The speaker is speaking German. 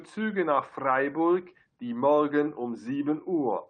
Züge nach Freiburg, die morgen um sieben Uhr